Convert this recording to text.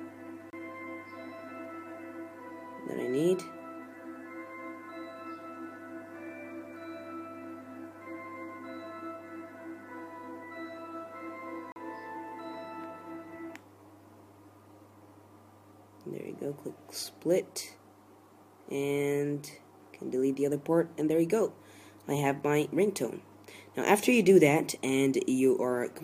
that I need. there you go click split and can delete the other part and there you go I have my ringtone now after you do that and you are